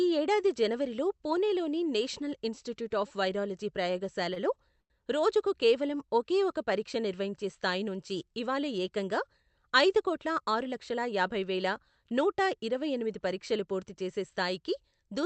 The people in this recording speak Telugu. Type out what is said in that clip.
ఏడాది జనవరిలో పుణెలోని నేషనల్ ఇన్స్టిట్యూట్ ఆఫ్ వైరాలజీ ప్రయోగశాలలో, రోజుకు కేవలం ఒకేఒక పరీక్ష నిర్వహించే స్థాయి నుంచి ఇవాళ ఏకంగా, ఐదు కోట్ల ఆరు లక్షల యాభై వేల నూట ఇరవైఎనిమిది పరీక్షలు పూర్తిచేసే స్థాయికి